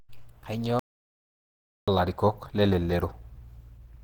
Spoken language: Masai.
Kanyio oolarikok le elelero